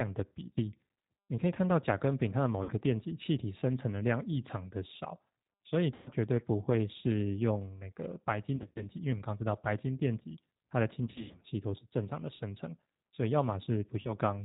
量的比例，你可以看到甲跟丙它的某个电极气体生成的量异常的少，所以绝对不会是用那个白金的电极，因为我们刚知道白金电极它的氢气、氧气都是正常的生成，所以要么是不锈钢，